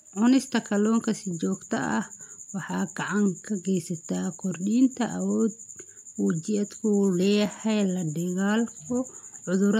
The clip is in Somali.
Cunista kalluunka si joogto ah waxay gacan ka geysataa kordhinta awoodda uu jidhku u leeyahay la-dagaallanka cudurrada